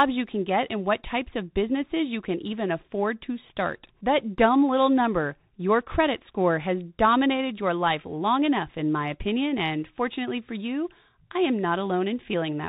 you can get and what types of businesses you can even afford to start. That dumb little number, your credit score, has dominated your life long enough, in my opinion, and fortunately for you, I am not alone in feeling that